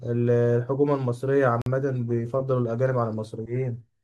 ال- الحكومة المصرية عامة بيفضلوا الأجانب على المصريين